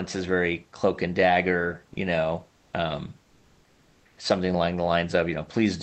is very cloak and dagger, you know, um, something along the lines of, you know, please